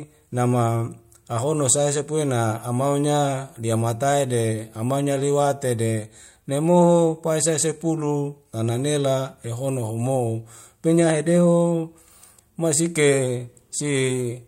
nama ahono sai sepue na amaunya dihamatae de amaunya liwat tede nemoho pai se sepulu tana nela ehono homo'o penya ha'adeum masike si